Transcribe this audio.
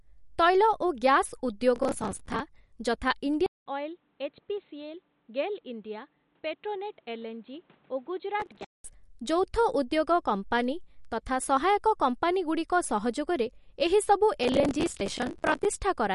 ତୈଳ ଓ ଗ୍ୟାସ୍‌ ଉଦ୍ୟୋଗ ସଂସ୍ଥା ଯଥା Indian oil, HPCL, GAIL India, Petronet LNG. ଓ ଗୁଜୁରାଟ ଗ୍ୟାସ୍‌, ଯୌଥ ଉଦ୍ୟୋଗ କମ୍ପାନୀ ତଥା ସହାୟକ କମ୍ପାନୀଗୁଡ଼ିକ ସହଯୋଗରେ ଏହିସବୁ ଏଲ୍‌.ଏନ୍‌.ଜି. ଷ୍ଟେସନ ପ୍ରତିଷ୍ଠା